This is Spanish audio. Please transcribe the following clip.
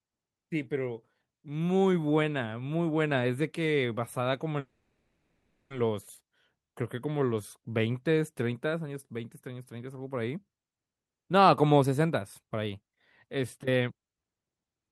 Sí, pero muy buena, muy buena. Es de que basada como en los, creo que como los 20, 30 años, 20, años, 30 algo por ahí. No, como 60, por ahí. Este,